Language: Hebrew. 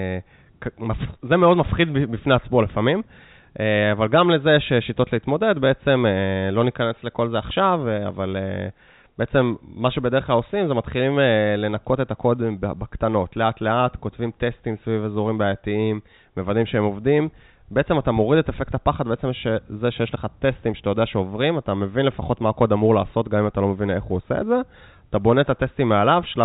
אה, זה מאוד מפחיד בפני עצמו לפעמים. אבל גם לזה יש שיטות להתמודד, בעצם לא ניכנס לכל זה עכשיו, אבל בעצם מה שבדרך כלל עושים זה מתחילים לנקות את הקוד בקטנות, לאט לאט, כותבים טסטים סביב אזורים בעייתיים, מוודאים שהם עובדים, בעצם אתה מוריד את אפקט הפחד, בעצם זה שיש לך טסטים שאתה יודע שעוברים, אתה מבין לפחות מה הקוד אמור לעשות, גם אם אתה לא מבין איך הוא עושה את זה. אתה בונה את הטסטים מעליו, שלב